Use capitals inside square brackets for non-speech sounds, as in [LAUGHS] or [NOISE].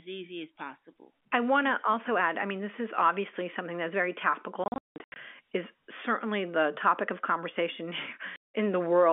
easy as possible. I want to also add I mean, this is obviously something that's very topical and is certainly the topic of conversation [LAUGHS] in the world